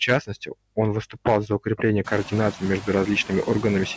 частности, он выступал за укрепление координации между различными органами